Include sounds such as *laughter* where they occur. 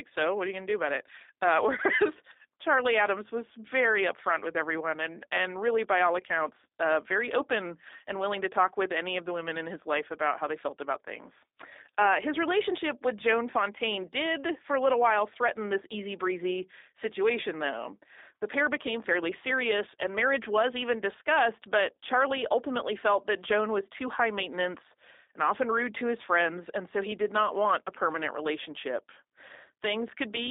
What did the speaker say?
"So, what are you gonna do about it?" Uh, *laughs* whereas Charlie Addams was very upfront with everyone and, and really, by all accounts, uh, very open and willing to talk with any of the women in his life about how they felt about things. Uh, his relationship with Joan Fontaine did, for a little while, threaten this easy breezy situation, though. The pair became fairly serious, and marriage was even discussed, but Charlie ultimately felt that Joan was too high maintenance and often rude to his friends, and so he did not want a permanent relationship. Things could be